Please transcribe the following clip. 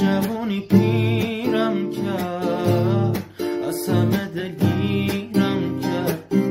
جوانی پیرم کرد از همه دلگیرم کرد